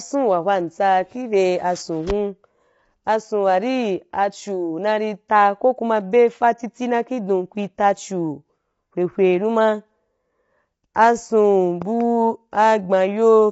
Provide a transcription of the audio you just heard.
ason wa hwa ntsa ki be ason hu, ason wa ri achu nari ta ko kuma be afa titi na ki don ku ri ta achu hwaihwai numa ason bu gbanyo